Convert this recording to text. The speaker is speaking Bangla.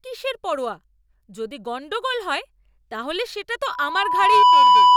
কিসের পরোয়া? যদি গণ্ডগোল হয় তাহলে সেটা তো আমার ঘাড়েই পড়বে।